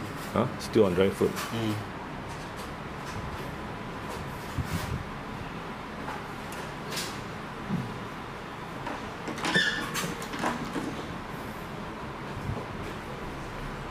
Huh? Still on dry food. Mm.